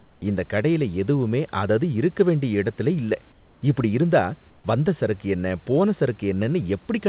இந்த கடையில எதுவுமே அதது இருக்க வேண்டிய இடத்துல இல்ல. இப்படி இருந்தா வந்த சரக்கு என்ன, போன சரக்கு என்னனு எப்படி